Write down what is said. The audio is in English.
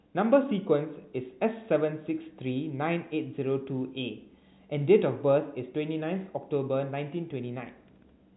number sequence is S seven six three nine eight zero two A and date of birth is twenty ninth October nineteen twenty nine